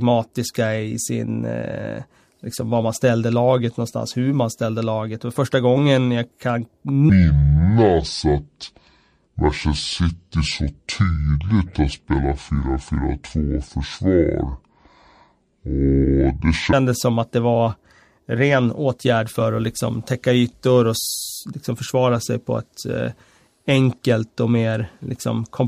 pragmatiska i sin eh, liksom var man ställde laget någonstans, hur man ställde laget. Och första gången jag kan minnas att Manchester City så tydligt har spelat 4-4-2 försvar. Och det kändes som att det var ren åtgärd för att liksom täcka ytor och liksom försvara sig på ett eh, enkelt och mer liksom